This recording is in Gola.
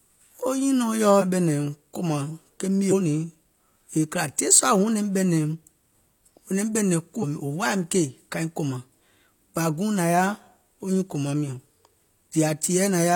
wo nyùnɔ̀ɔŋ yèɔ naŋ ɓɛ̀nɛ̀ŋ kòmàŋ ke mìè niìŋ kìlà dièsua wò naim ɓɛ̀nɛ̀ŋ kuwa wò woȧìm keì kaiŋ kòmȧŋ, bȧ guùŋ nȧŋ yaȧ wo nyùuŋ kòmaŋ miɔ̀ŋ, dìȧ tìyèɛ nȧŋ yaȧ